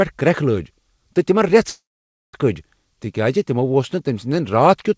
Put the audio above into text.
پیٹھ کرٛیکھ لٲج تہٕ تمن ریژھٕ کجہ، تکیاز تمو اوس نہٕ تٔمۍ سٕندین راتھ کیتھ